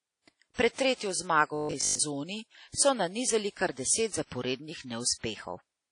Pred tretjo zmago v tej sezoni so nanizali kar deset zaporednih neuspehov.